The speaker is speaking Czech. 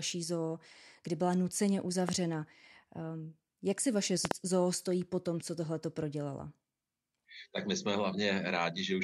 vaší zoo, kdy byla nuceně uzavřena. Ehm, jak si vaše zoo stojí po tom, co tohle to prodělala? tak my jsme hlavně rádi, že už